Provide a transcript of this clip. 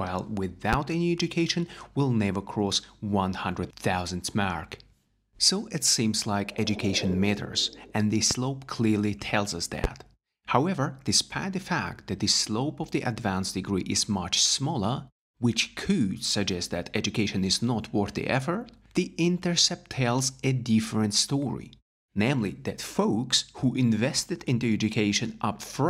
while without any education will never cross 100,000 mark. So it seems like education matters, and the slope clearly tells us that. However, despite the fact that the slope of the advanced degree is much smaller, which could suggest that education is not worth the effort, the intercept tells a different story namely that folks who invested into education up